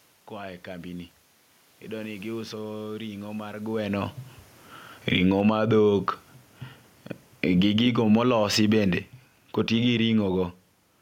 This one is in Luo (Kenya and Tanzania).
koa e kambi ni. Iyudo ni kisuo ring'o mar gweno ring'o mar dhok gi gigo molosi bende kotigi ringo go